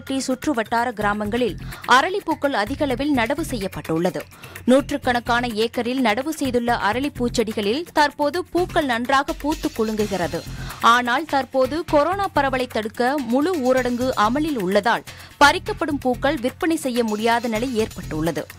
சுற்று வட்டார கிராமங்களில் அரளிப்பூக்கள் அதிகளவில் நடவு செய்யப்பட்டுள்ளது நூற்றுக்கணக்கான ஏக்கரில் நடவு செய்துள்ள அரளிப்பூச்செடிகளில் தற்போது பூக்கள் நன்றாக பூத்து குலுங்குகிறது ஆனால் தற்போது கொரோனா பரவலை தடுக்க முழு ஊரடங்கு அமலில் உள்ளதால் பறிக்கப்படும் பூக்கள் விற்பனை செய்ய முடியாத நிலை ஏற்பட்டுள்ளது